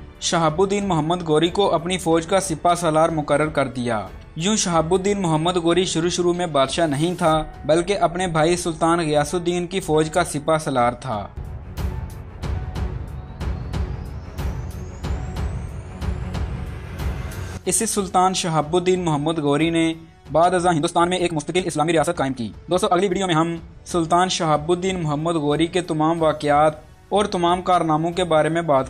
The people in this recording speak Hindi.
शहाबुद्दीन मोहम्मद गोरी को अपनी फ़ौज का सिपा सलार मुकर कर दिया यूँ शहाबुद्दीन मोहम्मद गोरी शुरू शुरू में बादशाह नहीं था बल्कि अपने भाई सुल्तान गयासुद्दीन की फ़ौज का सिपा सलार था इसे सुल्तान शहाबुद्दीन मोहम्मद गौरी ने बाद अजा हिंदुस्तान में एक मुस्तकिल इस्लामी रियासत कायम की दोस्तों अगली वीडियो में हम सुल्तान शहाबुद्दीन मोहम्मद गौरी के तमाम वाक़ात और तमाम कारनामों के बारे में बात